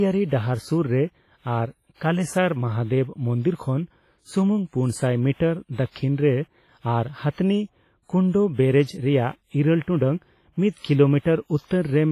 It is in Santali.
ᱰᱟᱦᱟᱨ ᱥᱩᱨ ᱨᱮ ᱟᱨ ᱠᱟᱞᱮᱥᱟᱨ ᱢᱟᱦᱟᱫᱮᱵ ᱢᱚᱱᱫᱤᱨ ᱠᱷᱚᱱ ᱥᱩᱢᱩᱝ ᱯᱩᱱᱥᱟᱭ ᱢᱤᱴᱟᱨ ᱫᱟᱠᱠᱷᱤᱱ ᱨᱮ ᱟᱨ ᱦᱚᱛᱷᱱᱤ ᱠᱩᱱᱰᱚ ᱵᱮᱨᱮᱡᱽ ᱨᱮᱭᱟᱜ ᱤᱨᱟᱹᱞ ᱴᱩᱰᱟᱹᱜ ᱢᱤᱛ ᱠᱤᱞᱳᱢᱤᱴᱟᱨ ᱩᱛᱛᱚᱨ ᱨᱮ